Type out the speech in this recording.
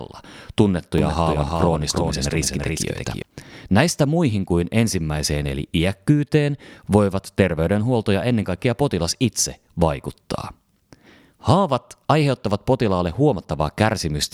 tunnettuja haavan kroonistumisen riskitekijöitä. Näistä muihin kuin ensimmäiseen eli iäkkyyteen voivat terveydenhuolto ja ennen kaikkea potilas itse vaikuttaa. Haavat aiheuttavat potilaalle huomattavaa kärsimystä